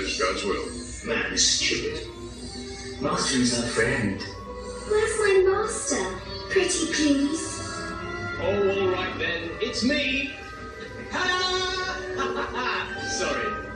is God's will. Man is stupid. Master is our friend. Where's my master? Pretty please. Oh, all right then. It's me. sorry,